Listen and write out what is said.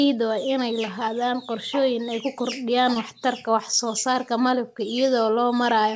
waa in ay lahaadaan qorshooyin ay ku kordhinayaan waxtarka wax soo saarka malabka iyada oo loo marayo